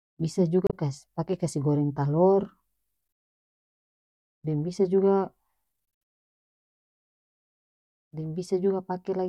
bisa juga kas pake kase goreng talor deng bisa juga deng bisa juga pake lagi